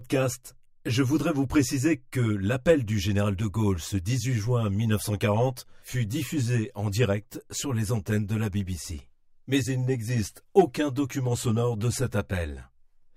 podcast, je voudrais vous préciser que l'appel du général de Gaulle ce 18 juin 1940 fut diffusé en direct sur les antennes de la BBC. Mais il n'existe aucun document sonore de cet appel.